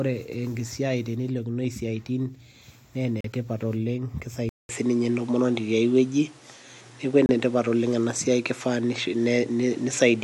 ore esiai teniloikinoi isiaitin, ne enetipat oleng',kisaidia sinye entomononi tiai wueji, neku enetipat oleng' enasiai, kifaa nisaidiana